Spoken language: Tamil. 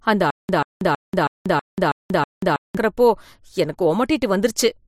அந்த பாக்கறப்போ எனக்கு ஒமட்டிட்டு வந்துருச்சு